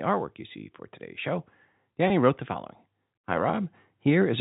artwork you see for today's show. Danny wrote the following Hi, Rob. Here is